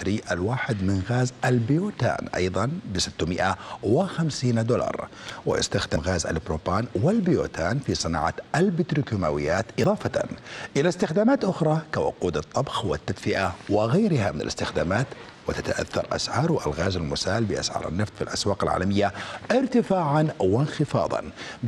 الواحد من غاز البيوتان أيضا ب 650 دولار ويستخدم غاز البروبان والبيوتان في صناعة البتروكيماويات إضافة إلى استخدامات أخرى كوقود الطبخ والتدفئة وغيرها من الاستخدامات وتتأثر أسعار الغاز المسال بأسعار النفط في الأسواق العالمية ارتفاعا وانخفاضا